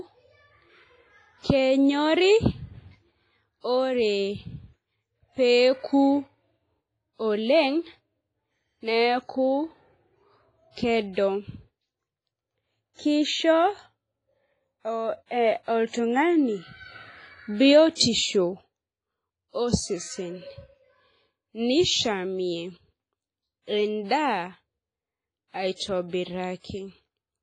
kenyori ore peeku oleng' neeku kedo. Kisho oltung'ani biotisho osesen nisahmie edaa aitobiraki.